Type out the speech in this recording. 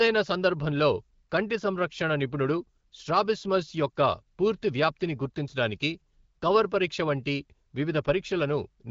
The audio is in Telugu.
ఏదైనా సందర్భంలో, కంటి సంరక్షణ నిపుణుడు స్ట్రాబిస్మస్ యొక్క పూర్తి వ్యాప్తిని గుర్తించడానికి కవర్ పరీక్ష వంటి వివిధ పరీక్షలను